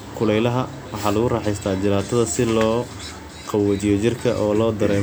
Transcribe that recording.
kulelaha maxaa lagu raxesta jalatadha si u jirka udaremo